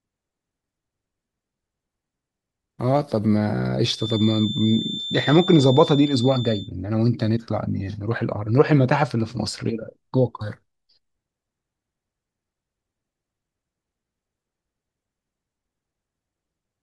اه طب ما قشطه طب ما م- احنا ممكن نظبطها دي الاسبوع الجاي ان انا وانت نطلع ن- نروح الاهرام نروح المتاحف اللي في مصر إيه رأيك؟ جوه القاهره